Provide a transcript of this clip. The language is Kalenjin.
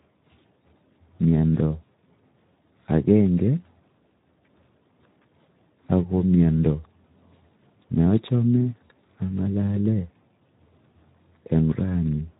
miondo akenge ako miondo neachame angalale eng raini